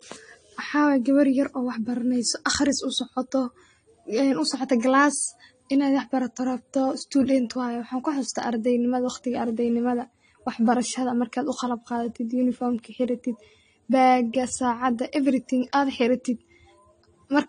Waxay gewer yar oo wax baraneyso ,aqriis usocooto ee usocooto galas, inay wax barato rabto student waye, waxan kuxasuusta ardey nimada waqtigii ardey nima wax barashada markad u qalab qadatid yunifomka marka xiratid baag, sacada everything ad xuratid